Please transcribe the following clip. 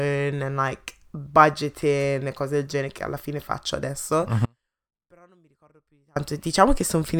like budgeting, cose del genere che alla fine faccio adesso. Uh-huh. tanto. Diciamo che sono